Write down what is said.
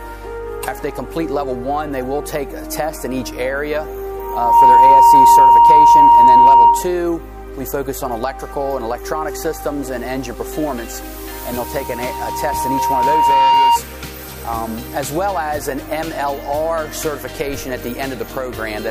After they complete level one, they will take a test in each area uh, for their ASE certification. And then level two, we focus on electrical and electronic systems and engine performance. And they'll take an, a test in each one of those areas, um, as well as an MLR certification at the end of the program that